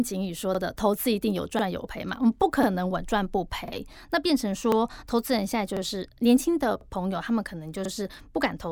锦羽说的，投资一定有赚有赔嘛，我们不可能稳赚不赔。那变成说，投资人现在就是年轻的朋友，他们可能就是不敢投